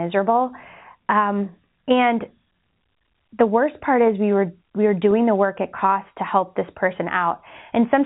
miserable. Um, and the worst part is we were we were doing the work at cost to help this person out. And